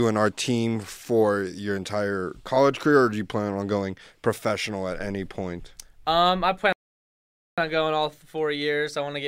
UNR team for your entire college career, or do you plan on going professional at any point? Um, I plan on going all four years. I want to get